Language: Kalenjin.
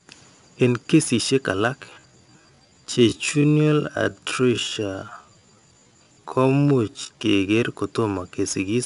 Eng' kesisiek alak, jejunal atresia ko much keker kotomo kesikis